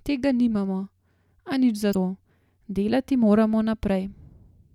Tega nimamo, a nič zato, delati moramo naprej.